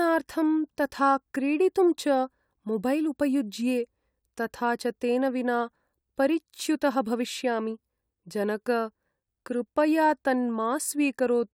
शिक्षणार्थं तथा क्रीडितुं च मोबैल् उपयुज्ये तथा च तेन विना परिच्युतः भविष्यामि, जनक। कृपया तन्मा स्वीकरोतु।